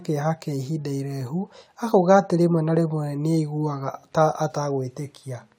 kiĩha kia ihinda iraihu. Akauga atĩ rĩmwe na rĩmwe nĩ aiguaga ata kuĩĩtekia.